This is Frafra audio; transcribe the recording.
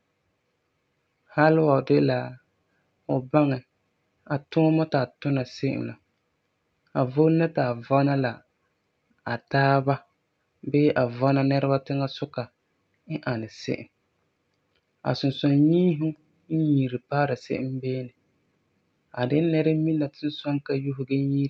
Halɛ wa de la fu baŋɛ a tuuma ti a tuna se'em la, a vom la ti a vɔna la a taaba bii a vɔna nɛreba tiŋasuka n ani se'em. A sunsɔ-yiisum n yiiri paara se'em beene, a de la nɛremina sunsɔa n ka yuuri gee yiira